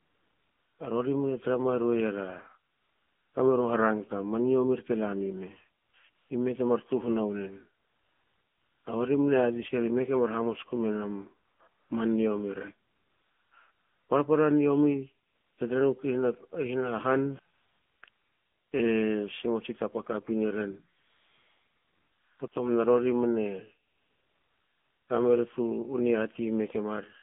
rori mne tra maruei era kamera man harangta man moni rke lamime? Ime temar tuhna wenen?A rori mne yati siri kemar hamats ku mien aman niomi rek. Parpara niomi tetre gukui i hna han singotsin tapa kapi neren ktomna rori mne kameri tu niati meke mar